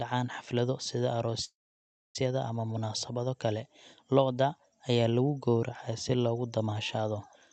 dhacaan xaflado, sida aroosyada ama munaasabado kale, lo’da ayaa lagu gowracaa si loogu damaashaado.